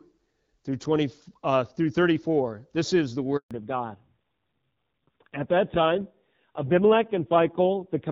through, 20, uh, through 34. This is the word of God. At that time, Abimelech and Phicol, the